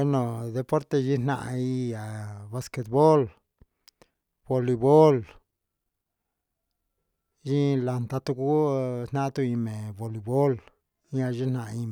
Gueno desporte yɨɨ nahan ia basquetbol bolibol yɨɨ landa tucu naan tii mee bolibol na yɨɨ ne